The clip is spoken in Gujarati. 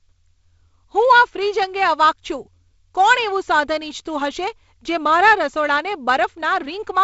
હું આ ફ્રિજ અંગે અવાક છું, કોણ એવું સાધન ઇચ્છતું હશે જે મારા રસોડાને બરફના રિંકમાં